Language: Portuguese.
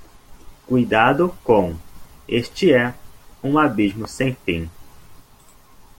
Cuidado com? este é um abismo sem fim!